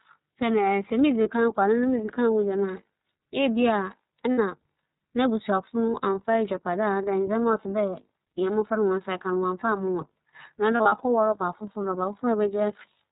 na mesi nketse dze